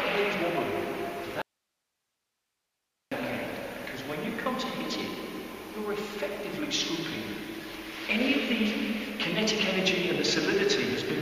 here is wobbling. That's backhand, because when you come to hit it, you're effectively scooping. Any of the kinetic energy and the solidity has been